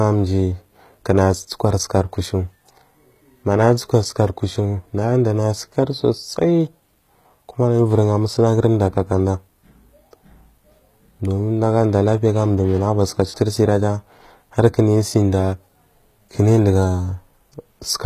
ubasuwanji yi kana yo asi sukari kushiwu manaya a sukari kushi wu naya aadiya na usukari sosai kuma naya uviri musudo gu diyya kakada yya kakadiyya har kunai asi diyya kunai uduga